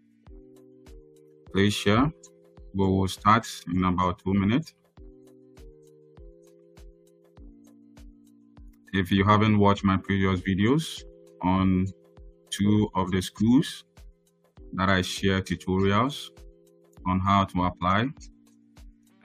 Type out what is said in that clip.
Please share. We will start in about two minutes. If you haven't watched my previous videos on two of the schools that I share tutorials on how to apply